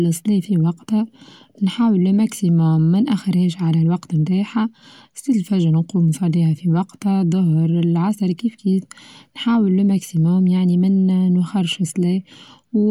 صلاة وقتها نحاول ماكسيمم منأخرهاش على الوقت بتاعها ستيل الفجر نقوم نصليها في وقتها ظهر العصر كيف كين نحاول ماكسيمم يعني منوخرش الصلاة